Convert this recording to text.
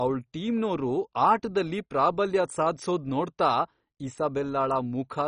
ಅವ್ಳ್ ಟೀಮ್ನೋರು ಆಟ್ದಲ್ಲಿ ಪ್ರಾಬಲ್ಯ ಸಾಧ್ಸೋದ್ ನೋಡ್ತಾ ಇಸಾಬೆಲ್ಲಾಳ ಮುಖ